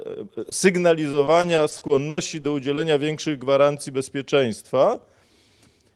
e, sygnalizowania skłonności do udzielenia większych gwarancji bezpieczeństwa,